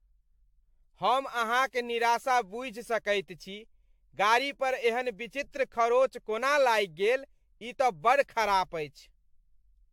हम अहाँक निराशा बूझि सकैत छी। गाड़ी पर एहन विचित्र खँरोच कोना लागि गेल, ई तँ बड़ खराब अछि।